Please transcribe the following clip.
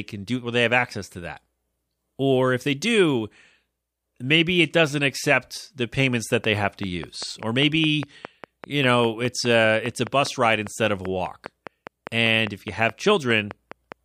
can do where they have access to that or if they do maybe it doesn't accept the payments that they have to use or maybe you know it's a it's a bus ride instead of a walk and if you have children